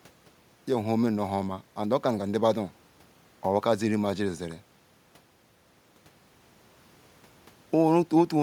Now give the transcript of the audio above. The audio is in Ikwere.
oka nuganu nda beda ba me nhar nuganu nda beda bea me nhar oma akanuga owa jiri siri owera otaworuka